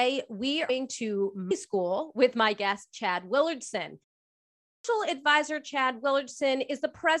we are going to Money School with my guest, Chad Willardson. Financial advisor Chad Willardson is the president